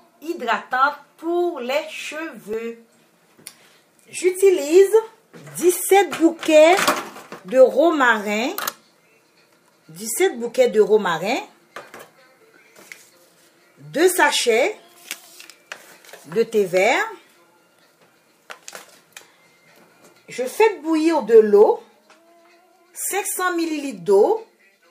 hydratante pour les cheveux. J'utilise 17 bouquets de romarin. 17 bouquets de romarin. 2 sachets de thé vert. Je fais bouillir de l'eau, 500 ml d'eau,